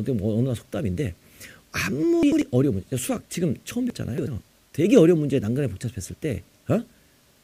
때뭐 어느 속담인데 아무리 어려운 문제, 수학 지금 처음 배웠잖아요. 되게 어려운 문제 난간에 복잡했을 때 어?